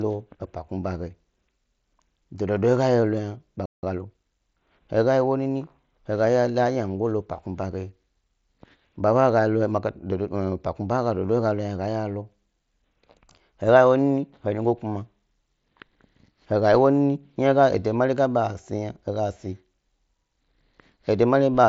lo pa kpne ba ge, dodo do he ga ye ba loyna ɓa ga lo, he ga yi woyi nini he iya he la hedye ynagoyi lo pa kpnyi ba ge dododo maka e pa kpnyi he ye lo yna he eya he lo. He ga yi ewoyi nini he nyigo kuma, he ga woyi nini ede mari ga ɓa he he sni yna ga sni, ede mari ba